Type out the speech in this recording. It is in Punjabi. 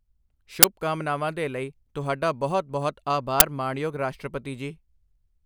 ਸ਼ੁਭਕਾਮਨਾਵਾਂ ਦੇ ਲਈ ਤੁਹਾਡਾ ਬਹੁਤ ਬਹੁਤ ਆਭਾਰ ਮਾਣਯੋਗ ਰਾਸ਼ਟਰਪਤੀ ਜੀ।